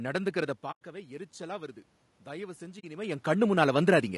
நடந்துக்கறத பாக்கவே எரிச்சலா வருது, தயவு செஞ்சு இனிமே என் கண்ணுமுன்னால வந்துராதீங்க.